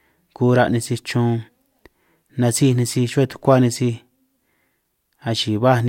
Kura' nej sij chun nasíj nej sij chuhua tukua nej sij, achii baj